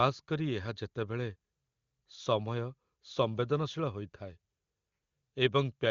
ଖାସ୍ କରି ଏହା ଯେତେବେଳେ ସମୟ ସମ୍ବେଦନଶୀଳ ହୋଇଥାଏ ଏବଂ